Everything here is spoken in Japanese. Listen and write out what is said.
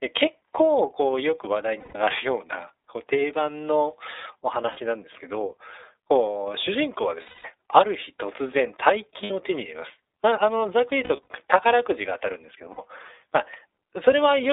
結構こうよく話題がるようなこう定番のお話なんですけどこう主人公はでねある日突然大金を手に入れます。まあ、あのざっくり言うと宝くじが当たるんですけども、まあ、それはよ